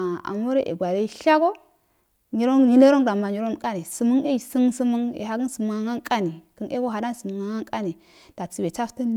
gadan eshago nyie rongdan ma nyirrolrikani sunan e san saman yehagan saman ankane kan e gohadan sman angce nkam dasi we saftanle